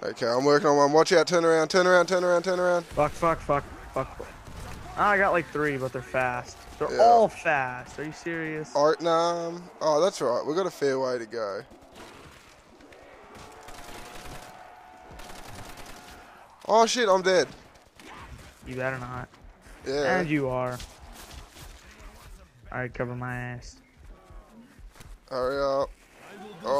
Okay, I'm working on one. Watch out! Turn around! Turn around! Turn around! Turn around! Fuck! Fuck! Fuck! Fuck! Ah, I got like three, but they're fast. They're yeah. all fast. Are you serious? Art Nam. Oh, that's right. We got a fair way to go. Oh shit, I'm dead. You better not. Yeah. And you are. Alright, cover my ass. Hurry up. Alright, oh,